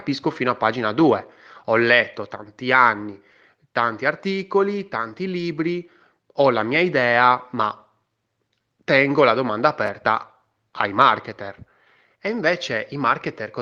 capisco fino a pagina 2. Ho letto tanti anni, tanti articoli, tanti libri, ho la mia idea, ma tengo la domanda aperta ai marketer e invece i marketer